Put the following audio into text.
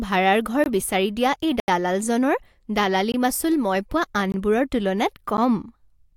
ভাড়াৰ ঘৰ বিচাৰিদিয়া এই দালালজনৰ দলালী মাচুল মই পোৱা আনবোৰৰ তুলনাত কম।